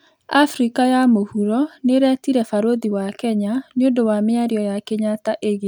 Afrĩka ya mũhũro nĩĩretĩre mbarũthĩ wa Kenya nĩundũ wa mĩarĩo ya Kenyatta ĩgĩe